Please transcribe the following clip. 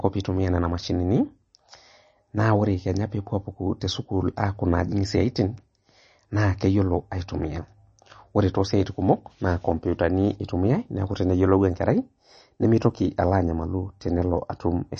pitumia nena mashinini, naa ore kenya pepuo apuku tesukuul aku najing isiaitin, naa keyiolo aitumia. Ore tosiaitin kumok naa kompiutani itumiai, neeku teneyiolou enkerai nimitoki alo anyamalu tenelo atum